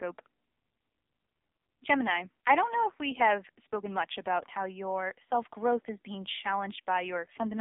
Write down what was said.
Gemini, I don't know if we have spoken much about how your self growth is being challenged by your fundamental